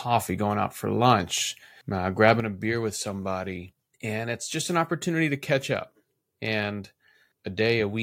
coffee, going out for lunch, uh, grabbing a beer with somebody. And it's just an opportunity to catch up. And a day, a week,